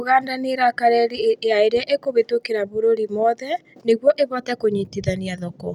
ũganda nĩ raka reri ya ĩrĩa ĩkũhĩtũkĩra bũrũri mothe nĩguo ĩhote kũnyitithania thoko